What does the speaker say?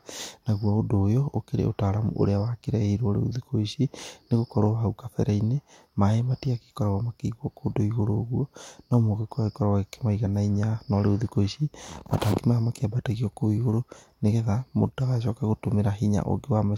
Naguo ũndũ ũyũ ũkĩrĩ ũtaramu ũrĩa wakĩrehirwo rĩu thikũ ici nĩgũkorwo hau kabere-inĩ maĩ matiagĩkoragwo makĩigwo kũndũ igũrũ ũguo nomũhaka ũkorwo ũgĩkĩmaiga na hinya. No rĩu thikũ ici matangi maya makĩambatagio kũu igũrũ nĩgetha mũndũ ndagacoke gũtũmĩra hinya ũngĩ wa